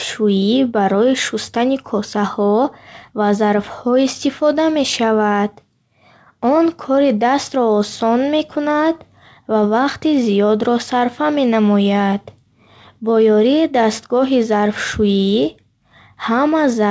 зарфшуӣ барои шӯстани косаҳо ва зарфҳо истифода мешавад. Он кори дастро осон мекунад ва вақти зиёдро сарфа менамояд. Бо ёрии дастгоҳи зарфшӯӣ, ҳама